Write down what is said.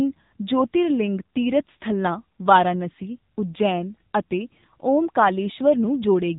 ਜਯੋਤਿਰਲਿੰਗ ਤੀਰਥ ਸਥਲਾਂ ਵਾਰਾਣਸੀ, ਉਜੈਨ ਅਤੇ ਓਅੰਕਾਰੇਸ਼ਵਰ ਨੂੰ ਜੋੜੇਗੀ।